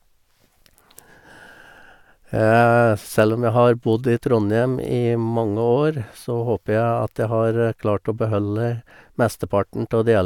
Selv om jeg har bodd i Trondhjem i mange år, så håper jeg at jeg har klart å beholde mesteparten ta